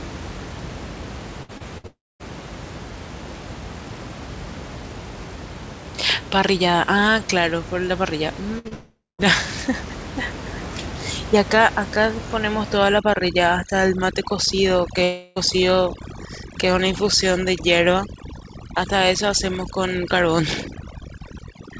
parrillada. Ah, claro, por la parrilla. Mm, mira, y acá, acá ponemos toda la parrilla, hasta el mate cocido, que cocido, que es una infusión de hierba. Hasta eso hacemos con carbón.